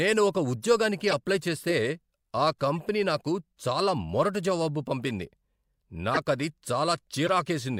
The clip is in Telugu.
నేను ఒక ఉద్యోగానికి అప్లై చేస్తే, ఆ కంపెనీ నాకు చాలా మొరటు జవాబు పంపింది, నాకది చాలా చిరాకేసింది.